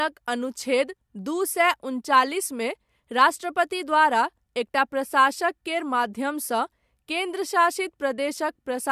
अनुच्छेद दू सए उनचालिसमे, राष्ट्रपति द्वारा, एकटा प्रशासक केर माध्यमसँ, केन्द्रशासित प्रदेशक